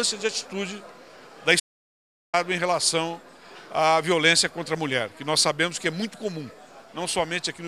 de atitude da Estado em relação à violência contra a mulher, que nós sabemos que é muito comum não somente aqui no